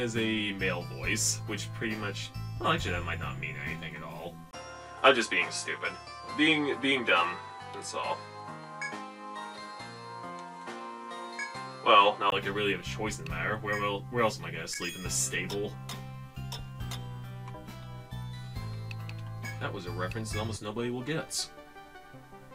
a male voice, which pretty much well, actually that might not mean anything at all. I'm just being stupid, being being dumb. That's all. Well, not like I really have a choice in the matter. Where, will, where else am I gonna sleep? In the stable? That was a reference that almost nobody will get.